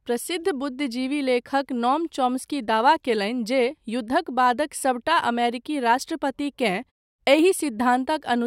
प्रसिद्ध बुद्धिजीवी लेखक, नोम चॉम्स्की दावा कयलनि जे युद्धक बादक सभटा अमेरिकी राष्ट्रपतिकेँ एहि सिद्धान्तक